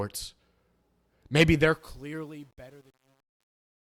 sports? Maybe they're clearly better than you at Madden